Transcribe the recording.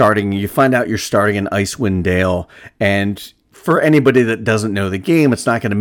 starting, you find out you're starting in Icewind Dale, and for anybody that doesn't know the game, it's not going to